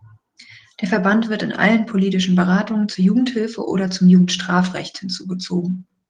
Der Verband wird in allen politischen Beratungen zur Jugendhilfe oder zum Jugendstrafrecht hinzugezogen.